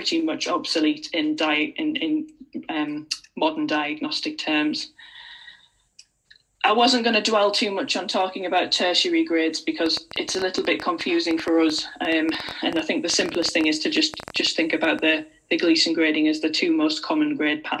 pretty much obsolete in di- in, in um, modern diagnostic terms. I wasn't going to dwell too much on talking about tertiary grades because it's a little bit confusing for us, um, and I think the simplest thing is to just just think about the the Gleason grading as the two most common grade